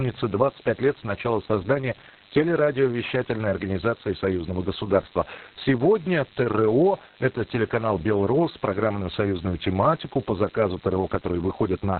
25 лет с начала создания телерадиовещательной организации союзного государства. Сегодня ТРО, это телеканал «Белрос», программы на союзную тематику по заказу ТРО, которые выходят на